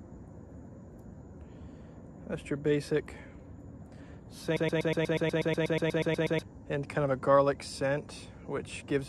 That's your basic Senko, in kind of a garlic scent, which gives